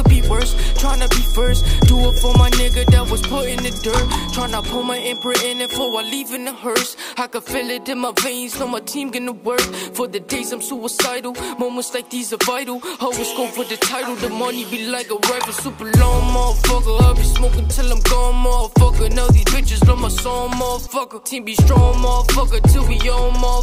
be worse. Tryna be first, do it for my nigga that was put in the dirt. Tryna put my imprint in it before I leave in the hearse. I could feel it in my veins, know my team gonna work. For the days I'm suicidal, moments like these are vital. Always go for the title, the money be like a rifle. Super long, motherfucker. I'll be smoking till I'm gone, motherfucker. Now these bitches love my song, motherfucker. Team be strong, motherfucker. Till we on,